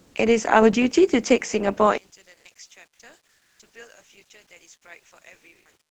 it is our duty to take Singapore into the next chapter to build a future that is bright for everyone